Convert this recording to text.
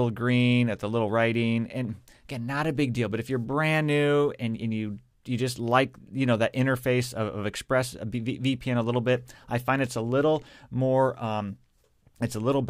green at the little writing, and again, not a big deal. But if you're brand new and, and you you just like you know that interface of, of Express a uh, v, VPN a little bit, I find it's a little more. Um, it's a little